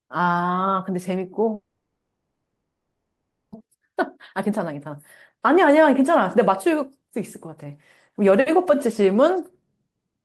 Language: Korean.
아, 근데 재밌고, 아, 괜찮아, 괜찮아. 아니야, 아니야, 괜찮아. 근데 맞출 수 있을 것 같아. 그럼 곱번째 질문,